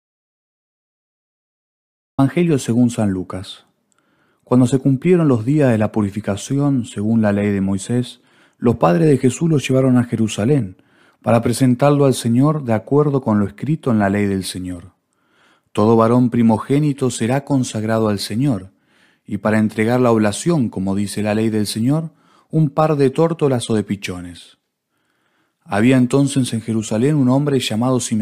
Evangelio según San Lucas. Cuando se cumplieron los días de la purificación, según la ley de Moisés, los padres de Jesús lo llevaron a Jerusalén para presentarlo al Señor de acuerdo con lo escrito en la ley del Señor. Todo varón primogénito será consagrado al Señor, y para entregar la oblación, como dice la ley del Señor, un par de tórtolas o de pichones. Había entonces en Jerusalén un hombre llamado